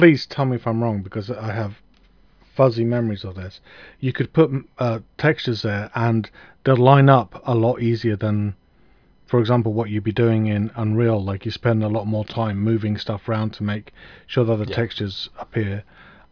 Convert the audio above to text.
please tell me if I'm wrong because I have fuzzy memories of this. You could put uh, textures there, and they'll line up a lot easier than for example, what you'd be doing in Unreal, like you spend a lot more time moving stuff around to make sure that the yeah. textures appear,